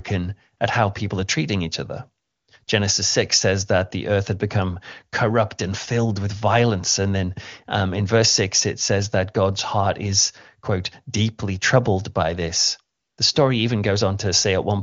at how people are treating each other. Genesis 6 says that the earth had become corrupt and filled with violence. And then um, in verse 6, it says that God's heart is, quote, deeply troubled by this. The story even goes on to say at one